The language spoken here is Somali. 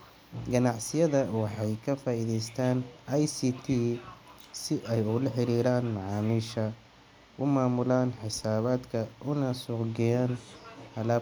Ganacsiyada waxay ka faa’iideystaan ICT si ay ula xiriiraan macaamiisha, u maamulaan xisaabaadka, una suuq geeyaan